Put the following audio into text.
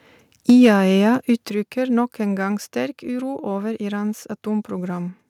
IAEA uttrykker nok en gang sterk uro over Irans atomprogram.